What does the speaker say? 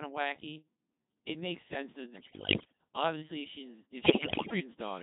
of wacky. It makes sense that that she like obviously she's if she's Adrian's daughter,